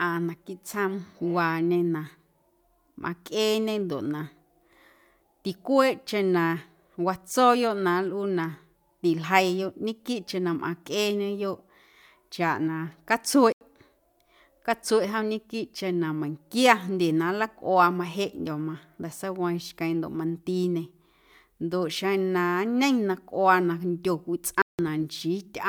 mꞌaaⁿ naquiiꞌ tsjoom na mꞌaⁿcꞌeeñe ndoꞌ na ticueeꞌcheⁿ na watsooyoꞌ na nlꞌuu na tiljeiiyoꞌ ñequiiꞌcheⁿ na mꞌaⁿcꞌeeñeyoꞌ chaꞌ na catsueꞌ, catsueꞌ jom ñequiiꞌcheⁿ na meiⁿnquia jndye na nlacꞌuaa majeꞌndyo̱ majnda̱ seiweeⁿ xqueeⁿ ndoꞌ mandiiñe ndoꞌ xeⁿ na nneⁿ na cꞌuaa na ndyo cwii tsꞌaⁿ nchii